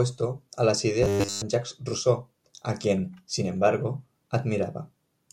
opuesto a las ideas de Jean-Jacques Rousseau a quien, sin embargo, admiraba.